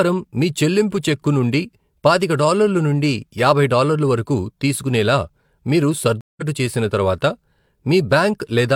వారం మీ చెల్లింపు చెక్కు నుండి పాతిక డాలర్లు నుండి యాభై డాలర్లు వరకు తీసుకునేలా మీరు సర్దుబాటు చేసిన తర్వాత, మీ బ్యాంక్ లేదా